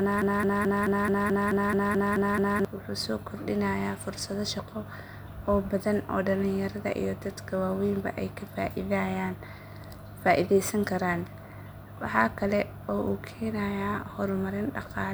doonaa wuxuu soo kordhinayaa fursado shaqo oo badan oo dhalinyarada iyo dadka waaweynba ay ka faa'iidaysan karaan. Waxaa kale oo uu keenayaa horumarin dhaqaale